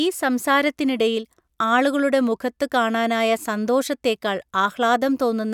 ഈ സംസാരത്തിനിടയില്‍ ആളുകളുടെ മുഖത്ത് കാണാനായ സന്തോഷത്തേക്കാള്‍ ആഹ്ലാദം തോന്നുന്ന